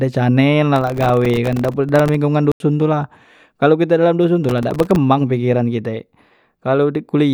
ade canel, nak la gawe ye kan dak pulo dalam lingkungan dusun tu la, kalu kite dalam dusun tu la dak bekembang pikiran kite, kalu di kuliah